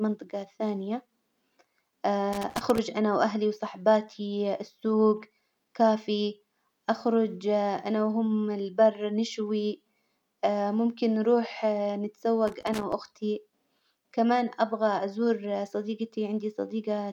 منطجة ثانية أخرج أنا وأهلي وصحباتي السوج كافي، أخرج أنا وهم البر نشوي ممكن نروح نتسوج أنا وأختي، كمان أبغى أزور صديجتي، عندي صديجة